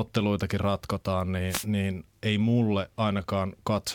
otteluitakin ratkotaan, niin, niin ei mulle ainakaan katsojana